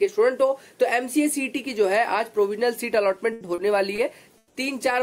के स्टूडेंट हो तो एमसीए सीटी की जो है आज प्रोविजनल सीट अलॉटमेंट होने वाली है तीन चार